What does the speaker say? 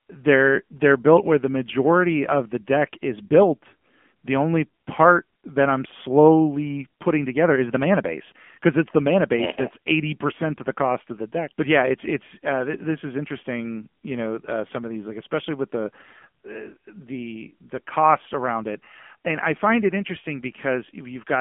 they're they're built where the majority of the deck is built. The only part that I'm slowly putting together is the mana base because it's the mana base mm-hmm. that's 80% of the cost of the deck. But yeah, it's it's uh, th- this is interesting, you know, uh, some of these like especially with the uh, the the cost around it. And I find it interesting because you've got